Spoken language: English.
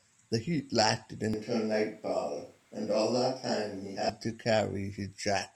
The heat lasted until nightfall, and all that time he had to carry his jacket.